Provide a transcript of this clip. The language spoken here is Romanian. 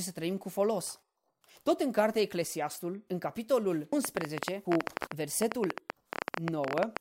să trăim cu folos. Tot în cartea Eclesiastul, în capitolul 11, cu versetul 9,